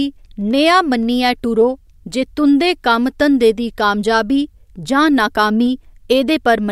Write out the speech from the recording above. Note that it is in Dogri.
नेहा मन्नियै टुरो जे तुं'दे कम्म धंदे दी कामयाबी जां नाकामी एह्‌दे पर